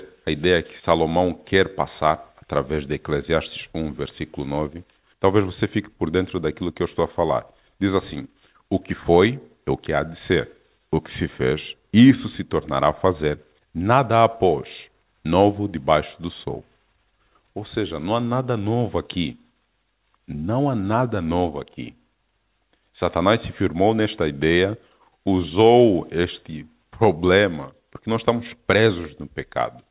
a ideia que Salomão quer passar através de Eclesiastes 1, versículo 9, talvez você fique por dentro daquilo que eu estou a falar. Diz assim: O que foi é o que há de ser, o que se fez, isso se tornará a fazer, nada após, novo debaixo do sol. Ou seja, não há nada novo aqui. Não há nada novo aqui. Satanás se firmou nesta ideia, usou este problema, porque nós estamos presos no pecado.